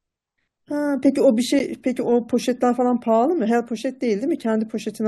Ha, peki o bir şey peki o poşetler falan pahalı mı? Her poşet değil değil mi? Kendi poşetini